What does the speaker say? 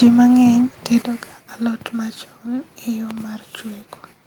Jii mang'eny tedoga alot machon e yoo mar chweko